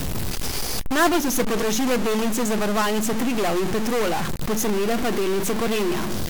Najbolj so se podražile delnice Zavarovalnice Triglav in Petrola, pocenile pa delnice Gorenja.